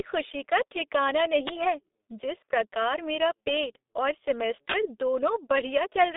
खुशी का ठिकाना नहीं है जिस प्रकार मेरा पेट और सेमेस्टर दोनों बढ़िया चल